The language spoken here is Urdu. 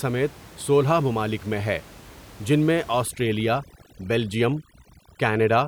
سمیت سولہ ممالک میں ہے جن میں آسٹریلیا، بلجئیم، کینیڈا،